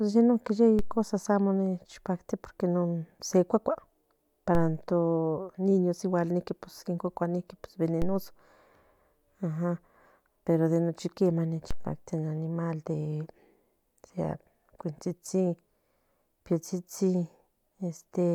pues non yeik cosas amo ni nechpactia non se cuacua para non yo niños pues tú cuacua pues venenoso pero de nochiquema nechepactia de sea cuitsitsin piotsitsin este